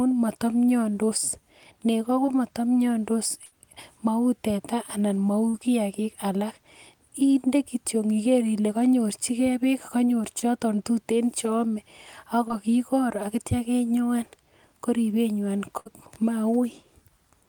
motomiondos, nego ko motomiondos mou teta ana mou kiagik alak inde kityo iker ile konyorchigee beek kanyor choton tuten cheome ak kokikor ak itya kenyoan koribet nywan ko mauui